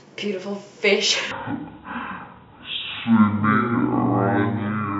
beautiful fish swimming around you